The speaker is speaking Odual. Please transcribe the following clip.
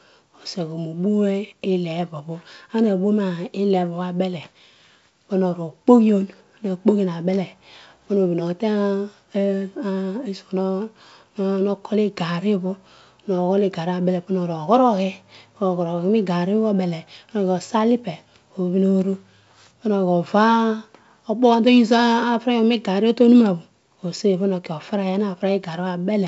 obhogho o obu ilebobho a- a ha bu roihebo bho aroele pana ọru okpogheon, oma kpoghion abelu pana obhioghi to sro bho lokol igan obho oghoroghi noghoroghi obele pana oghi osoalipe obhi oru. pana oghiova okpoho ana ta use afryoro iganobu tonuna aseri pana okeofri anaghol